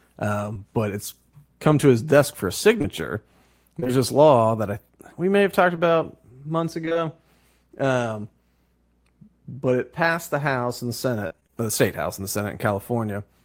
Um, but it's come to his desk for a signature. There's this law that I we may have talked about months ago. Um, but it passed the House and the Senate the state house and the Senate in California